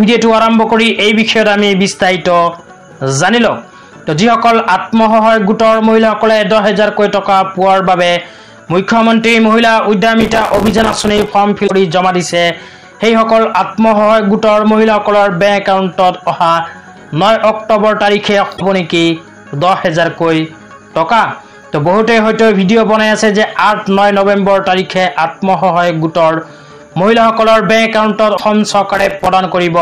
ভিডিঅ'টো আৰম্ভ কৰি এই বিষয়ত আমি বিস্তাৰিত জানি লওঁ তো যিসকল আত্মসহায়ক গোটৰ মহিলাসকলে দহ হেজাৰকৈ টকা পোৱাৰ বাবে মুখ্যমন্ত্ৰী মহিলা উদ্যমিতা অভিযান আঁচনিৰ ফৰ্ম ফিল কৰি জমা দিছে সেইসকল আত্মসহায়ক গোটৰ মহিলাসকলৰ বেংক একাউণ্টত অহা নয় অক্টোবর তারিখে নাকি দশ হাজারক টাকা তো বহুতেই হয়তো ভিডিও বনায় আছে যে আট নয় নভেম্বর তারিখে আত্মসহায়ক গোটর মহিলাসকলের ব্যাঙ্ক একাউন্টত সরকারে প্রদান করব